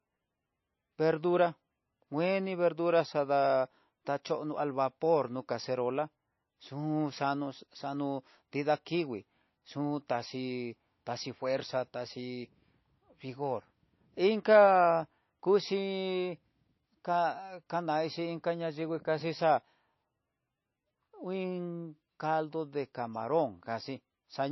verdura, ngueni verdura xada'á dachonro al vapor nu caserola xun xano xano nida kingui xhukaxi taxhi nguerxa taxhi fijor, inka kuxhi kanaixhi kaña yikui kaxi xa nguin caldo de camaron kaxi